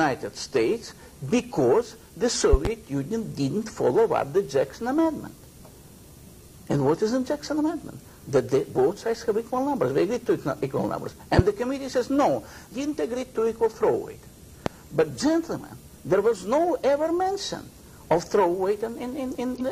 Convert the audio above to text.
United States because the Soviet Union didn't follow up the Jackson Amendment. And what is the Jackson Amendment? that both sides have equal numbers. They agreed to equal numbers. And the committee says, no, didn't agree to equal throw weight. But gentlemen, there was no ever mention of throw weight in, in, in,